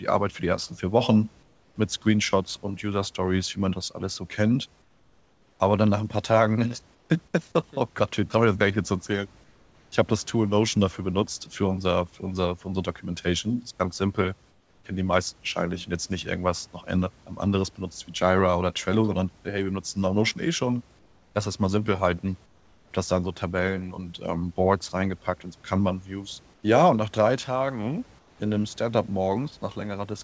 die Arbeit für die ersten vier Wochen mit Screenshots und User Stories, wie man das alles so kennt. Aber dann nach ein paar Tagen oh Gott, wie traurig das gleich jetzt erzählen. Ich habe das Tool Notion dafür benutzt, für unser, für unser, für unsere Documentation. ist ganz simpel. Kennen die meisten wahrscheinlich jetzt nicht irgendwas noch ähm, anderes benutzt wie Jira oder Trello, sondern hey, wir benutzen Notion eh schon. Lass das mal simpel halten. Hab das dann so Tabellen und ähm, Boards reingepackt und so kanban Views. Ja, und nach drei Tagen in einem Stand-up morgens, nach längerer